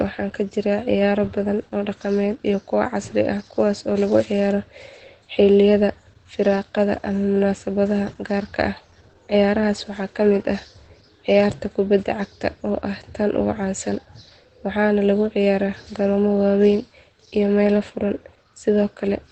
waxaa kajiraa ciyaaro badan oo daqameed iyo kuwa casri ah, kuwaas oo lagu ciyaaro xiliyada firiqaha ama munasabaha gaarka ah, ciyaraha ciyaarta kubada cagta oo ah tan ugu caan san waxaana lagu ciyaara meela furan, sido kale